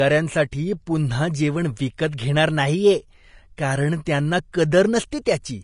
भिकाऱ्यांसाठी पुन्हा जेवण विकत घेणार नाहीये कारण त्यांना कदर नसते त्याची.